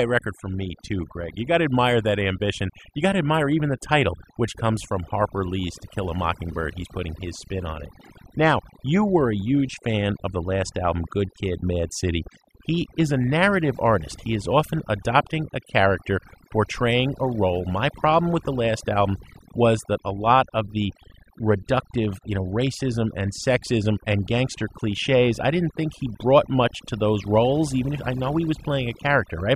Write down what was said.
it record for me too, Greg. You got to admire that ambition. You got to admire even the title, which comes from Harper Lee's To Kill a Mockingbird. He's putting his spin on it. Now, you were a huge fan of the last album, Good Kid, Mad City. He is a narrative artist. He is often adopting a character, portraying a role. My problem with the last album was that a lot of the reductive, you know, racism and sexism and gangster cliches. I didn't think he brought much to those roles, even if I know he was playing a character, right?